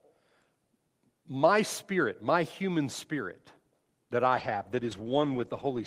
my spirit, my human spirit that I have that is one with the Holy